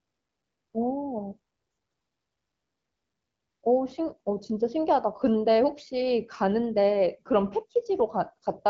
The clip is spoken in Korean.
어, 오, 신, 어, 진짜 신기하다. 근데 혹시 가는데 그런 패키지로 가, 갔다고